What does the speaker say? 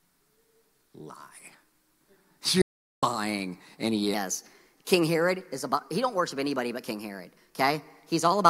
Lie. You're lying, and he is. King Herod is about, he don't worship anybody but King Herod, okay? He's all about